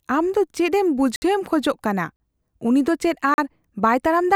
ᱟᱢ ᱫᱚ ᱪᱮᱫᱮᱢ ᱵᱩᱡᱷᱦᱟᱹᱣᱮᱢ ᱠᱷᱚᱡ ᱠᱟᱱᱟ ? ᱩᱱᱤ ᱫᱚ ᱪᱮᱫ ᱟᱨ ᱵᱟᱭ ᱛᱟᱲᱟᱢ